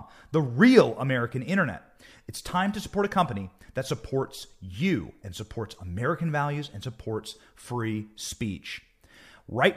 the real American internet. It's time to support a company that supports you and supports American values and supports free speech.